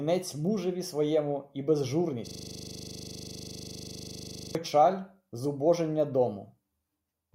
вінець мужеві своєму і безжурність, печаль, зубожіння дому.